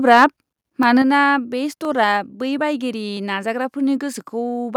गोब्राब, मानोना बे स्ट'रआ बै बायगिरि नाजाग्राफोरनि गोसोखौ